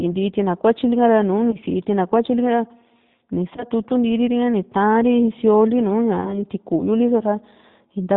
sinti tinali kuatyili ka´ra nuni sìì tina kuatyili kara ni satutundiria ni tari isíoli nu tikuýuli sora na